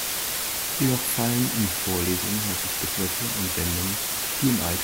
Jedoch fallen in Vorlesungen häufig Begriffe und Wendungen, die im Alltag